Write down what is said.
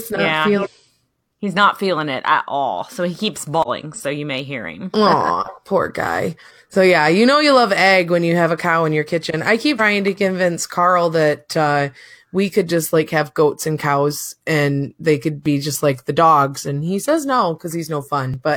not yeah, feeling He's not feeling it at all. So he keeps bawling. So you may hear him. Aw, poor guy. So yeah, you know you love ag when you have a cow in your kitchen. I keep trying to convince Carl that uh, we could just like have goats and cows and they could be just like the dogs. And he says no because he's no fun. But